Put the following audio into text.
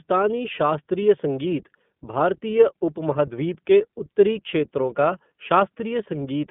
हिन्दुस्तानी शास्त्रीय संगीत भारतीय उपमहाद्वीप के उत्तरी क्षेत्रों का शास्त्रीय संगीत